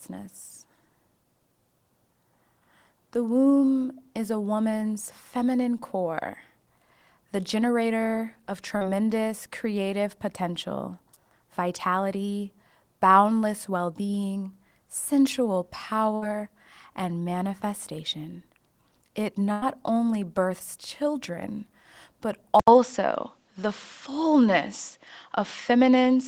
consciousness. The womb is a woman's feminine core, the generator of tremendous creative potential, vitality, boundless well being, sensual power and manifestation. It not only births children, but also the fullness of feminine